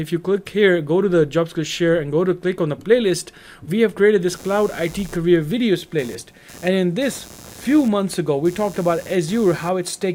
if you click here go to the jobskillshare and go to click on the playlist we have created this cloud it career videos playlist and in this few months ago we talked about azure how it's taking